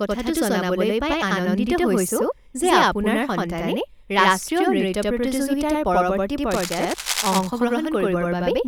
কথাটো জনাবলৈ পাই আনন্দিত হৈছো যে আপোনাৰ সন্তানে ৰাষ্ট্ৰীয় নৃত্য প্ৰতিযোগিতাৰ পৰৱৰ্তী পৰ্য্যায়ত অংশগ্ৰহণ কৰিবৰ বাবে